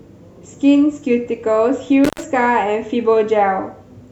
Skin Ceuticals Hiruscar and Fibogel